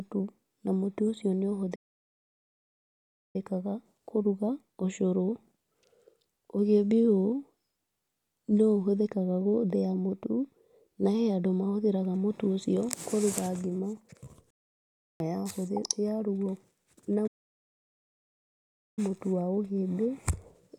mũtu, na mũtu ũcio nĩ ũhũthĩkaga kũruga ũcũrũ, ũgũmbĩ ũyũ nĩ ũhũthĩkaga gũthĩa mũtu, na he andũ mahũthĩraga mũtu ũcio kũruga ngima, na yarugwo na mũtu wa ũgĩmbĩ,